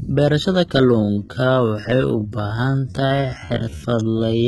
Beerashada kalluunka waxay u baahan tahay xirfadlayaal